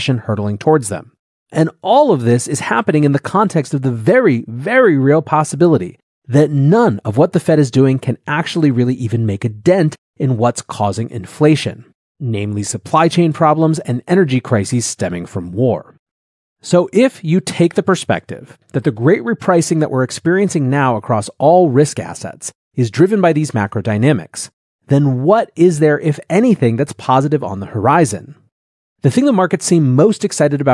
hurtling towards them. And all of this is happening in the context of the very, very real possibility that none of what the Fed is doing can actually really even make a dent in what's causing inflation, namely supply chain problems and energy crises stemming from war. So, if you take the perspective that the great repricing that we're experiencing now across all risk assets is driven by these macro dynamics, then what is there, if anything, that's positive on the horizon? The thing the markets seem most excited about